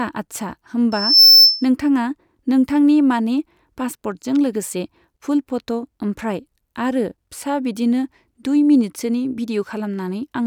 आच्चा होमबा नोंथाङा नोंथांनि माने पासपर्टजों लोगोसे फुल फट', ओमफ्राय आरो फिसा बिदिनो दुइ मिनिटसोनि भिदिअ' खालामनानै